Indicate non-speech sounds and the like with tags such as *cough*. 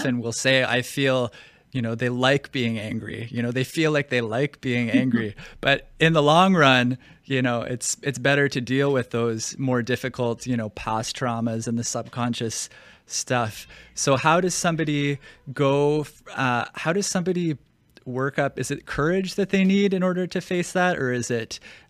yeah. will say I feel you know they like being angry you know they feel like they like being *laughs* angry but in the long run you know it's it's better to deal with those more difficult you know past traumas and the subconscious stuff so how does somebody go uh, how does somebody work up is it courage that they need in order to face that or is it